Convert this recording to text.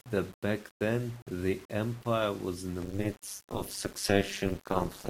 that back then the empire was in the midst of a succession conflict.